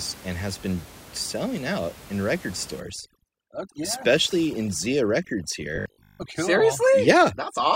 and has been selling out in record stores. Oh, yeah. Especially in Zia Records here. Oh, cool. Seriously? Yeah. That's